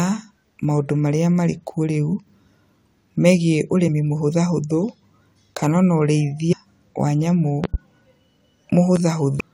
maũndũ marĩa marĩkuo rĩu, megiĩ ũrĩmi mũhũtha hũthũ, kana ona ũrĩithia wa nyamũ mũhũtha hũthũ,